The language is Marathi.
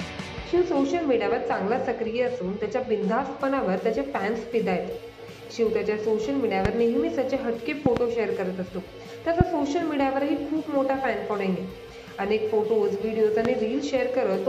तो सोशल मीडियावर चांगला सक्रिय असून त्याच्या बिंधास्तपणावर त्याचे फॅन्स फिदा आहेत शिव त्याच्या सोशल मीडियावर नेहमीच त्याचे हटके फोटो शेअर करत असतो त्याचा सोशल मीडियावरही खूप मोठा फॅन फॉलोइंग आहे अनेक फोटोज व्हिडिओज आणि रील्स शेअर करत तो